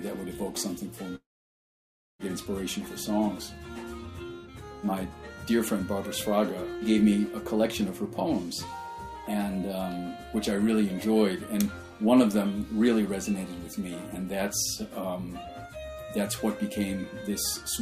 that would evoke something for me. get inspiration for songs. My dear friend Barbara Sfraga gave me a collection of her poems, and um, which I really enjoyed. And one of them really resonated with me, and that's um, that's what became this suite